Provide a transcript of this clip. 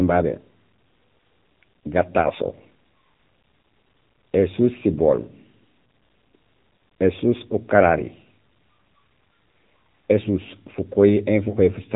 babé gataso, ésuus sibool, ésuus ukarari, ésuus fukohi éni fukohi